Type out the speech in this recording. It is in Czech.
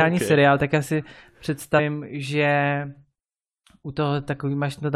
okay. seriál, tak já si představím, že u toho takový máš to na